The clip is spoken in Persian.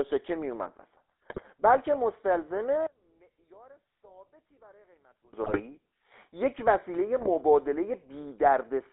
سکه میومد وسط بلکه مستلزم معیار ثابتی برای قیمت گذاری یک وسیله مبادله بی دردسر